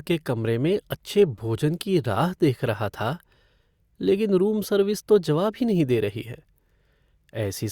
के कमरे में अच्छे भोजन की राह देख रहा था, लेकिन रूम सर्विस तो जवाब ही नहीं दे रही है। ऐसी